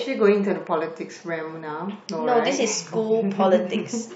actually going into the politics realm now no right